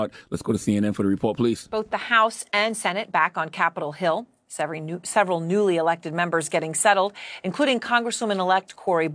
Let's go to CNN for the report, please. Both the House and Senate back on Capitol Hill. New, several newly elected members getting settled, including Congresswoman elect Cori